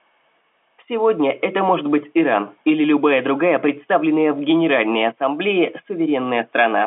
Сегодня это может быть Иран или любая другая представленная в Генеральной Ассамблее суверенная страна.